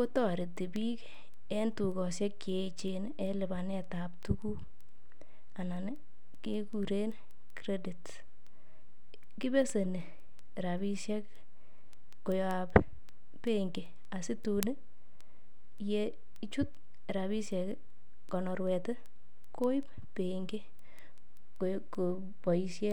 kotoreti biik en tugoshek che eechen en lipanet ab tuguk anan keguren credit kibeseni rabinishek koyob bengi asitun ye chut rabishek konorwet koib bengi koboishen